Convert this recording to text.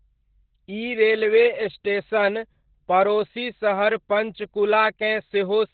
ई railway station पड़ोसी सहर पञ्चकुलाकेँ सेहो